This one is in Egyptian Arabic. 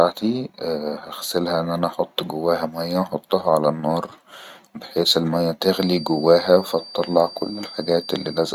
بتاعتي هغسلها احط جواها مايو واحطها عالنار بحيس الماية تغلي جواها فطلع كل الحاجات اللي لزءت